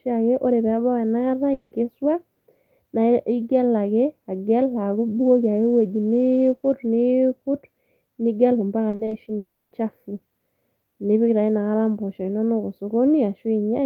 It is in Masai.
enoshiake, ore pebau enakata inkesua, na igel ake, agel aku ibukoki ake ewoi, niikur, niikut, nigel mpaka neishunye chafu. Nipik taa nakata mpoosho inonok osokoni, ashu inya